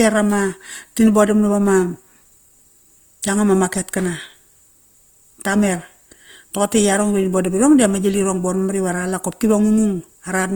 ter ama tin bodam navama yanga ma market kana. Ta mer. Toqote i yarong i rin bodam vari rong di ama gilirong ba qoir memar iva aralak, qopki ve ngu ngung arat